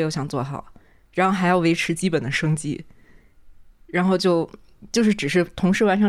又想做好，然后还要维持基本的生计，然后就。就是只是同时完成